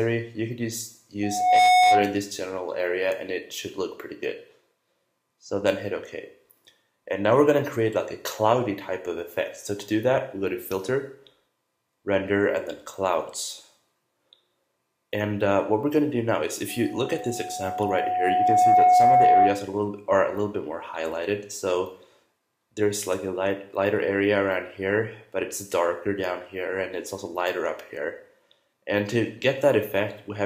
You could just use any color in this general area and it should look pretty good. So then hit OK. And now we're going to create like a cloudy type of effect. So to do that, we go to Filter, Render, and then Clouds. And uh, what we're going to do now is, if you look at this example right here, you can see that some of the areas are a little, are a little bit more highlighted. So there's like a light lighter area around here but it's darker down here and it's also lighter up here and to get that effect we have